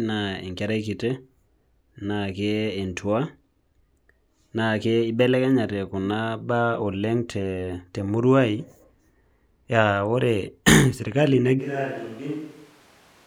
na enkerai kiti, nake entua, naake ibelekenyate kuna baa oleng temurua ai, ore sirkali negira aretoki,